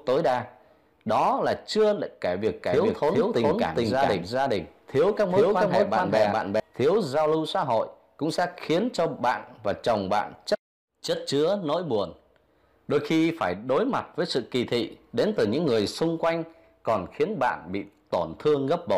tối đa. Đó là chưa kể việc thiếu thốn tình cảm gia đình, thiếu các mối quan hệ bạn bè, thiếu giao lưu xã hội cũng sẽ khiến cho bạn và chồng bạn chất, chất chứa nỗi buồn. Đôi khi phải đối mặt với sự kỳ thị đến từ những người xung quanh còn khiến bạn bị tổn thương gấp